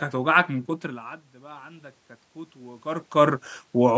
هتوجعك من كتر العد بقى عندك كتكوت وكركر